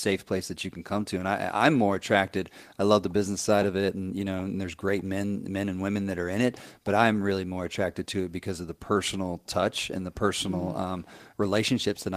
safe place that you can come to. And I, am more attracted. I love the business side of it. And, you know, and there's great men, men and women that are in it, but I'm really more attracted to it because of the personal touch and the personal mm-hmm. um, relationships that